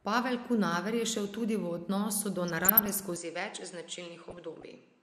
Pavel Kunaver je šel tudi v odnosu do narave skozi več značilnih obdobij.